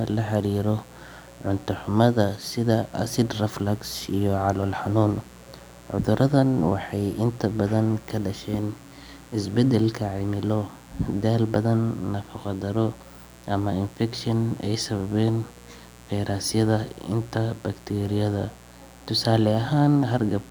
la xiriira cunto xumada sida acid reflux iyo calool xanuun. Cuduradan waxay inta badan ka dhasheen isbeddelka cimilo, daal badan, nafaqo darro ama infekshan ay sababaan fayrasyada iyo bakteeriyada. Tusaale ahaan, hargabka